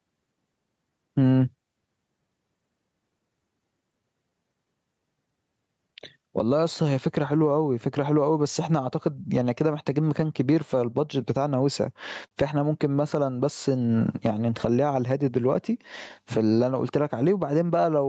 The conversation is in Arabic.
امم والله يا اسطى هي فكره حلوه قوي فكره حلوه قوي بس احنا اعتقد يعني كده محتاجين مكان كبير فالبادجت بتاعنا وسع فاحنا ممكن مثلا بس ن... يعني نخليها على الهادي دلوقتي في اللي انا قلت لك عليه وبعدين بقى لو